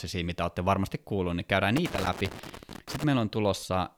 klassisia, mitä olette varmasti kuullut, niin käydään niitä läpi. Sitten meillä on tulossa